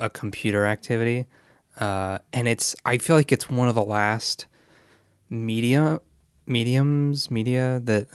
a computer activity. Uh, and it's, I feel like it's one of the last media, mediums, media that